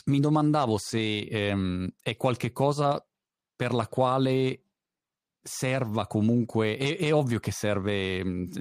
mi domandavo se ehm, è qualcosa per la quale serva comunque, è, è, ovvio che serve mm,